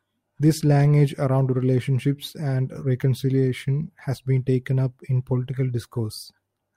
This language around relationships and reconciliation has been taken up in political discourse.